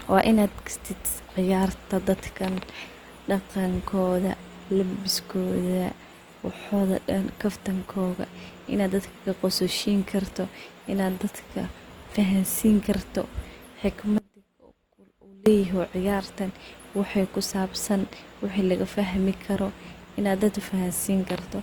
Wa in ad kastatis ciyarta dadkan, daqankodha labiskodha, waxodha dhan kaftankodha , in ad kaqoslisinkarto wax walbo, in ad dadka fahansin karto xikmadi ledaho ciyartan farsamadas ad kasi karto , in ad kaqoslin karto